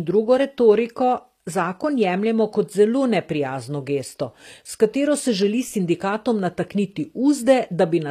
drugo retoriko, zakon jemljemo kot zelo neprijazno gesto, s katero se želi sindikatom natakniti uzde, da bi